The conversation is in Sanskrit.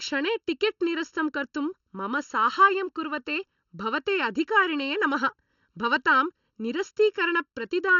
क्षणे टिकेट् निरस्तं कर्तुं मम साहाय्यं कुर्वते भवते अधिकारिणे नमः, भवतां निरस्तीकरणप्रतिदाननीतिभिः